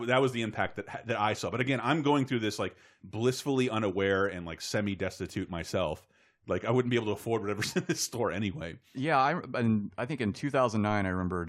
that was the impact that that I saw. But again, I'm going through this like blissfully unaware and like semi destitute myself like I wouldn't be able to afford whatever's in this store anyway. Yeah, I and I think in 2009 I remember